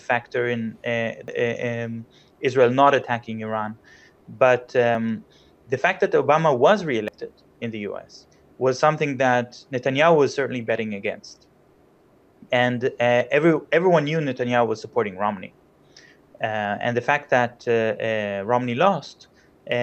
factor in uh, the, uh, um, Israel not attacking Iran. But um, the fact that Obama was reelected in the US was something that Netanyahu was certainly betting against. And uh, every, everyone knew Netanyahu was supporting Romney. Uh, and the fact that uh, uh Romney lost